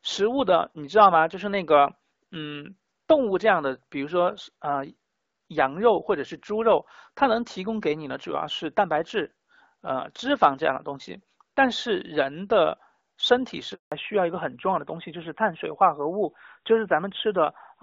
食物的你知道吗？就是那个嗯动物这样的，比如说啊。羊肉或者是猪肉，它能提供给你呢，主要是蛋白质，呃，脂肪这样的东西。但是人的身体是还需要一个很重要的东西，就是碳水化合物，就是咱们吃的